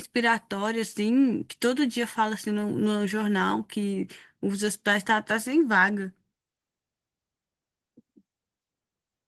respiratória, assim, que todo dia fala assim no, no jornal que os hospitais tá, tá sem vaga.